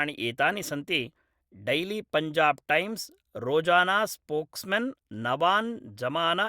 एतानि सन्ति डैलीपञ्जाब् टैम्स् रोजानास्पोक्स्मेन् नवान् जमाना